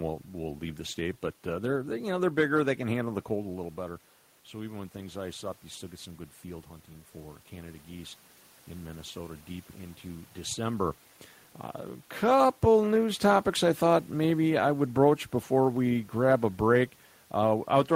will, will leave the state, but uh, they're they, you know they're bigger. They can handle the cold a little better. So even when things ice up, you still get some good field hunting for Canada geese in Minnesota deep into December. A couple news topics I thought maybe I would broach before we grab a break. Uh, outdoor news,